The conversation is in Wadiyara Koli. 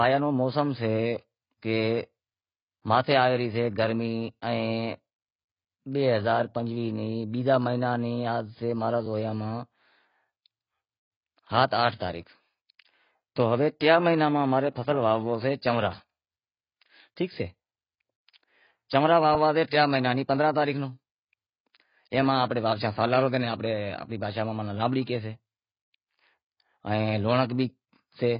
واہویا رو موسم سے کہ ماتھے آئے رہی سے گرمی ائیں، بئے ہزار پنجویہہ نیں بیزا مہینا ماں رے زویا میں ہات آٹھ تاریخ، تو ہوے ٹیاں مہیناں میں امیں فصل واہونڑو سے چونرا، ٹھیک سے، چونرا واہنونڑا سے ٹیاں مہینا ری پندرانہں تاریخ نوں اے واہواشاں شالارو زکے ناں آنپڑی بھاشا میں لاپڑی کاشیں، ائیں لونڑک بھی سے